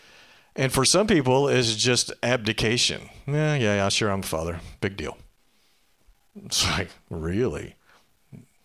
And for some people is just abdication. Yeah, yeah, yeah, sure, I'm a father. Big deal. It's like, really?